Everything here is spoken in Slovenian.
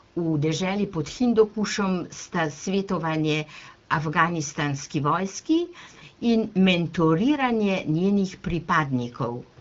v deželi pod Hindukušem sta svetovanje afganistanski vojski in mentoriranje njenih pripadnikov.